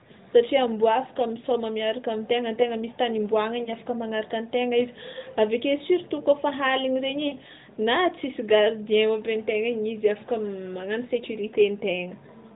satria amboa afaka misaoma miaraka am'tegna an-tegna misy tany imboagna igny afaka magnaraka an-tegna izy, avy ake surtout kaofa aligny regny igny na tsisy gardien ho ampin-tegna igny izy afaka magnano sécurité an-tegna.